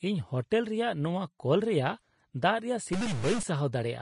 ᱤᱧ ᱦᱳᱴᱮᱞ ᱨᱮᱭᱟᱜ ᱱᱚᱶᱟ ᱠᱚᱞ ᱨᱮᱭᱟᱜ ᱫᱟᱜ ᱨᱮᱭᱟᱜ ᱥᱤᱵᱤᱞ ᱵᱟᱹᱧ ᱥᱟᱦᱟᱣ ᱫᱟᱲᱮᱭᱟᱜᱼᱟ,